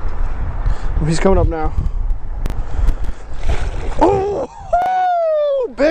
Oh, he's coming up now. Oh, oh big